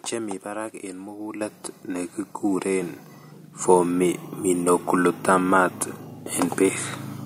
cheemi barak en mugulet ne kekuren formiminoglutamate en beek.